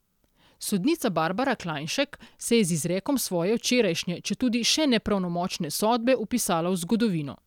Sodnica Barbara Klajnšek se je z izrekom svoje včerajšnje, četudi še ne pravnomočne sodbe vpisala v zgodovino.